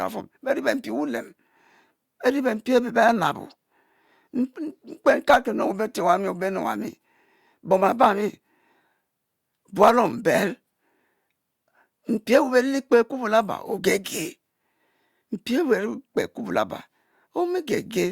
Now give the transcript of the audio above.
akarafuom beh ri beh mpi wu-lem ei beh mpi abe beh nabo, mkpe nkakenu obe-nne obe ete owami bua-luom bei mpi awu beri li kpe akubo laba opege mpi awu beh rili kpe akubo laba omigege,